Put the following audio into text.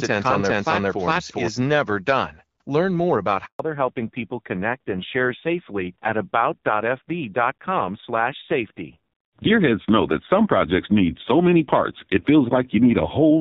content on their platforms is never done. Learn more about they're helping people connect and share safely at about.fb.com/safety. Gearheads know that some projects need so many parts, it feels like you need a whole